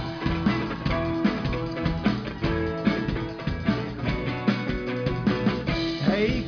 Hey